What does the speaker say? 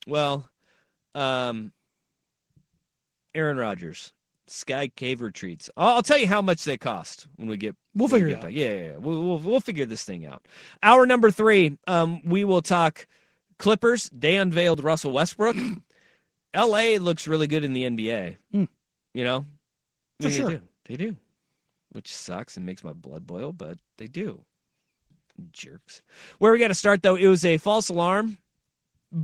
Well, um, Aaron Rodgers, Sky Cave retreats. I'll, tell you how much they cost when we get. We'll figure get it out. Yeah, yeah, yeah. We'll, we'll, we'll figure this thing out. Hour number three. Um, we will talk Clippers. They unveiled Russell Westbrook. L.A. looks really good in the NBA. Mm. You know, sure. they do. They do, which sucks and makes my blood boil, but they do. Jerks. Where we got to start, though, it was a false alarm,